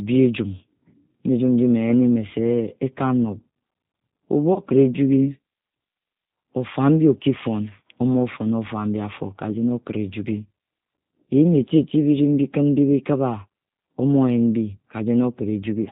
ebi ejum. na ejum nji mme nyene mese eh ekanob. Ebhu okhita ejugi ofa mbi okifon, omo fon bhofa abi-afo, ka jen okhira ejugi. Eyim eti eti bhiri mbi kin bikhin bikhiba, omo yen mbi a jen okhira-ejugi.